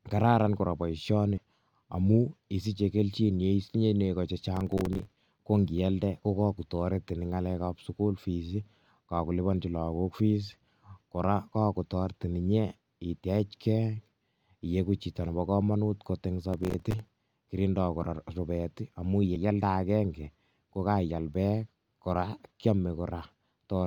kararan boishonii amun isiche kelchin yeitinye negoo chechang kouni. kongialdee ko kakotoretii en ngalekab school fees kakoliponyii logook. Kora, kakotoretiin inye itech gee iigu chito nemokomonut kot en sober. Kirindoo kora rubet i amun yon kealdee avenge kokeal beek kora kiome kora ,toretii